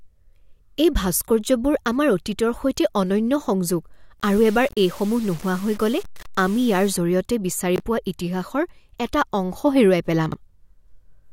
এই ভাস্কৰ্যবোৰ আমাৰ অতীতৰ সৈতে অনন্য সংযোগ, আৰু এবাৰ এইসমূহ নোহোৱা হৈ গ'লে আমি ইয়াৰ জৰিয়তে বিচাৰি পোৱা ইতিহাসৰ এটা অংশ হেৰুৱাই পেলাম।